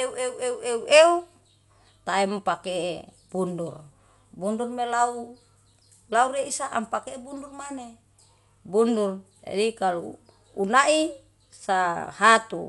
euw euw euw euw euw, taem pake bundur. Bundur melaw larei saam pake bundur mane, bundur jadi kalu unai sa hatu